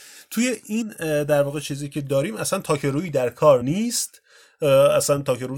توی این در واقع چیزی که داریم اصلا تاکرویی در کار نیست اصلا تاکرو